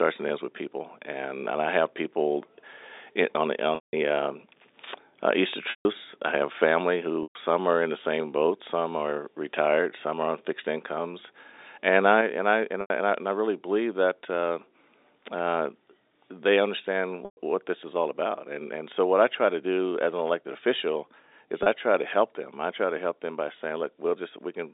starts and ends with people, and and I have people on the on the um, uh, East of Troost. I have family who some are in the same boat, some are retired, some are on fixed incomes, and I and I and I and I, and I really believe that uh, uh, they understand what, what this is all about. And and so what I try to do as an elected official is I try to help them. I try to help them by saying, look, we'll just we can